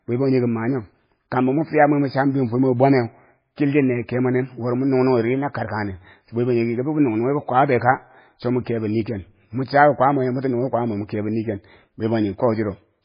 bwe bangjinghe ki manyo kambo mwi fiya mweu mwi cham duwen fwer mwero bwameu kilchi ne kemwenin kino mwi nungnunghiri na karkang nen. bwe bangjinghe yiki biki nungnunghi ki kwabe ka? cho mwi kebo nii ken mwi cha ki kwamwe mwiti nunghi ki kwame mwi kebo niken bwe bangjinghe ko churo